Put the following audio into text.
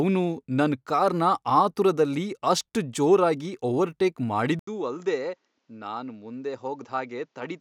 ಅವ್ನು ನನ್ ಕಾರ್ನ ಆತುರದಲ್ಲಿ ಅಷ್ಟ್ ಜೋರಾಗಿ ಓವರ್ಟೇಕ್ ಮಾಡಿದ್ದೂ ಅಲ್ದೇ ನಾನ್ ಮುಂದೆ ಹೋಗ್ದ್ಹಾಗೆ ತಡೀತಾ